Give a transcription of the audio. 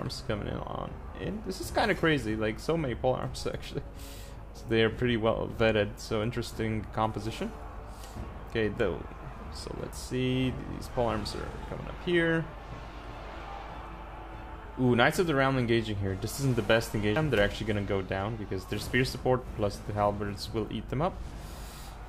arms coming in on. And this is kind of crazy, like so many pole arms actually. So they are pretty well vetted, so interesting composition. Okay, though. So let's see, these pole arms are coming up here. Ooh, Knights of the Realm engaging here. This isn't the best engagement them. They're actually going to go down because their spear support plus the halberds will eat them up.